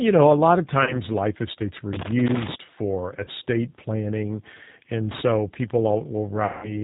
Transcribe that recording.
you know, a lot of times life estates were used for estate planning. And so people will write me,